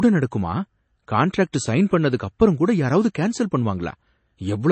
நடக்குமா! Contract sign பண்ணதுக்கு அப்புறம் கூட யாராவது கேன்சல் பண்ணுவாங்களா!